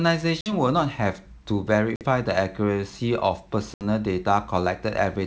organisation will not have to verify the accuracy of personal data collected every